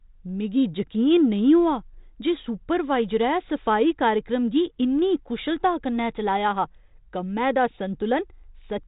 मिगी जकीन नेईं होआ जे सुपरवाइजरै सफाई कार्यक्रम गी इन्नी कुशलता कन्नै चलाया हा! कम्मै दा संतुलन